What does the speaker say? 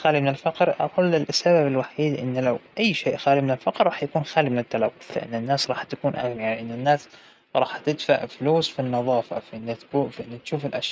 لو انه صار مو راح يكون فى عالم أصلاً، ترى مرة مضر مرة يؤدى للوفاة، بيأثر علينا احنا